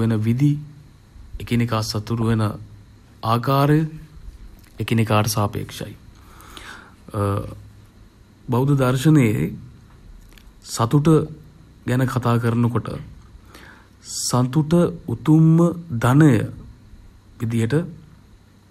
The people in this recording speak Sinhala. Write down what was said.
වෙන විධි එකිනෙකා සතුටු වෙන ආකාරය එකිනෙකාට සාපේක්ෂයි. බෞද්ධ දර්ශනයේ සතුට ගැන කතා කරන කොට සතුට උතුම්ම ධනය විදියට